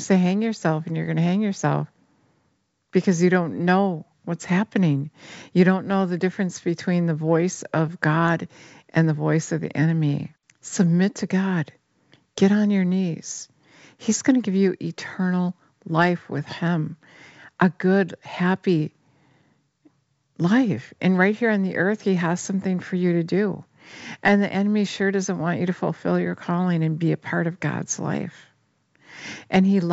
to say, hang yourself, and you're going to hang yourself because you don't know what's happening. You don't know the difference between the voice of God and the voice of the enemy. Submit to God, get on your knees. He's going to give you eternal life with Him, a good, happy life. And right here on the earth, He has something for you to do. And the enemy sure doesn't want you to fulfill your calling and be a part of God's life. And he